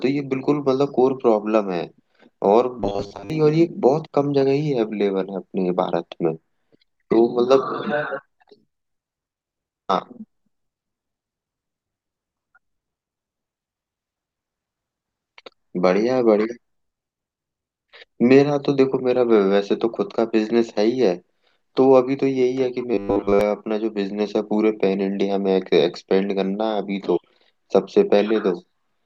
तो ये बिल्कुल मतलब कोर प्रॉब्लम है और बहुत सारी और ये बहुत कम जगह ही अवेलेबल है अपने भारत में तो मतलब हाँ बढ़िया है बढ़िया मेरा तो देखो मेरा वै- वैसे तो खुद का बिजनेस है ही है तो अभी तो यही है कि मेरे को अ, अपना जो बिजनेस है पूरे पैन इंडिया में एक्सपेंड करना है अभी तो सबसे पहले तो